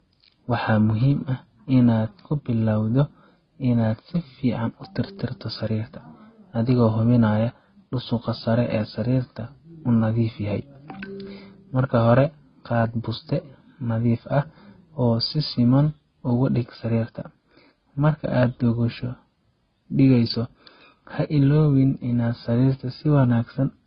waxa muhim ah ini sarirta aa si fican u tirtirto adigo hubinaya dusuga sare ee sarirta nadif yahay. Sarirta oo nadiif ah waa mid ka mid ah waxyaabaha ugu muhiimsan ee guri kasta lagu dareemo raaxo, nadaafad, iyo deganaansho. Marka sarir laga dhigo mid si joogto ah loo nadiifiyo, waxay ka hortagtaa ur xun, bakteeriyada, cayayaanka yaryar sida kaneecada ama duqsiga sariirta